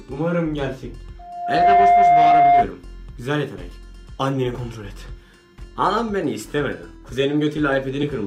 Umarım gerçek. Evde boş boş bağırabiliyorum. Güzel yetenek. Anneni kontrol et. Anam beni istemedi. Kuzenim götüyle iPad'ini